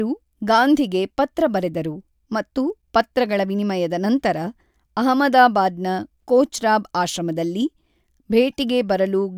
ಗಾಂಧಿಗೆ ಪತ್ರ ಬರೆದರು ಮತ್ತು ಪತ್ರಗಳ ವಿನಿಮಯದ ನಂತರ, ಅಹಮದಾಬಾದ್‌ನ ಕೊಚ್ರಾಬ್ ಆಶ್ರಮದಲ್ಲಿ ಭೇಟಿಗೆ ಬರಲು